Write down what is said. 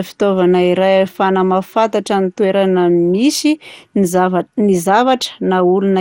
fitaovana iray ahafahana mahafantatra ny toerana misy ny zava- ny zavatra na olona